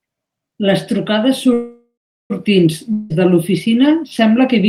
Les trucades sortints de l'oficina sembla que